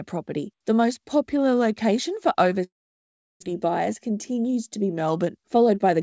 property. The most popular location for overseas buyers continues to be Melbourne, followed by the